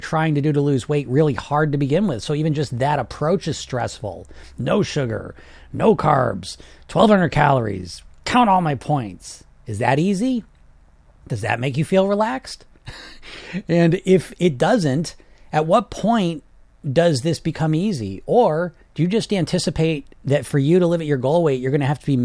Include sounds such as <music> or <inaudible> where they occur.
trying to do to lose weight really hard to begin with? So even just that approach is stressful. No sugar, no carbs, 1200 calories, count all my points. Is that easy? Does that make you feel relaxed? <laughs> and if it doesn't, at what point does this become easy? Or do you just anticipate that for you to live at your goal weight, you're going to have to be